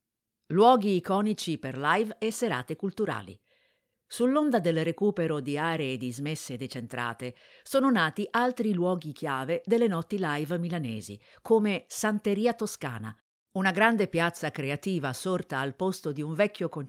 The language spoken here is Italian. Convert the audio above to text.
luoghi iconici per live e serate culturali. Sull'onda del recupero di aree dismesse e decentrate sono nati altri luoghi chiave delle notti live milanesi, come Santeria Toscana, una grande piazza creativa sorta al posto di un vecchio